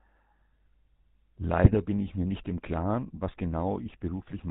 Leider bin ich mir nicht im Klaren, was genau ich beruflich